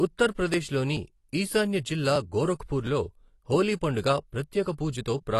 ఉత్తర ప్రదేశ్లోని ఈశాన్య జిల్లా గోరఖ్పూర్ లో హోలీ పండుగ ప్రత్యేక పూజతో